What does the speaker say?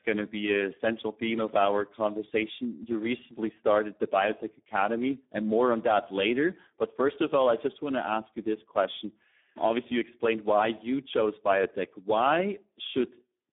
going to be a central theme of our conversation. You recently started the Biotech Academy, and more on that later. But first of all, I just want to ask you this question. Obviously, you explained why you chose biotech. Why should